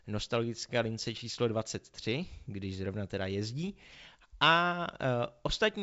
nostalgické lince číslo 23, když zrovna teda jezdí. A ostatní